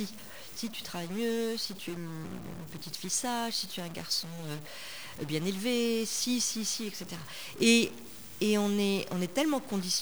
si tu travailles mieux, si tu es une, petite fille sage, si tu es un garçon euh, euh, bien élevé, si, si, si, etc. Et, et on, est, on est tellement conditionné